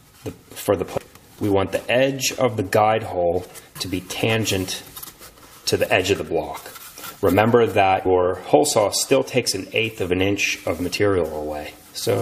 for the placement We want the edge of the guide hole to be tangent to the edge of the block. Remember that your hole saw still takes an eighth of an inch of material away. So